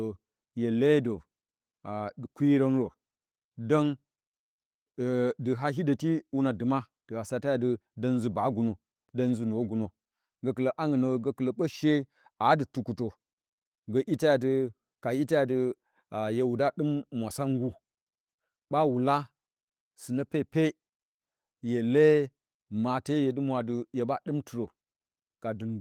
hye le də a kwirərə dəng əə, dɨ haa hidəti dwuna dohashidu dɨma wa sate adɨ dəng zɨ kaagu nə dəng zɨ nuwogu nə, gəkɨlə hangɨn nə gəkɨlə ɓə she aa dɨ tukutə, gə ite adɨ ka ite adɨ a hye wudə a ɗɨm mwasang gu, ɓa wula sɨnə pepe, hye le mate hye dɨ mwa adɨ hye bə ɗɨm tɨrə a dɨ